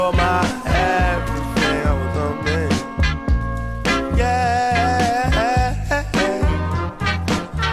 my everything. I was on Yeah. Yeah.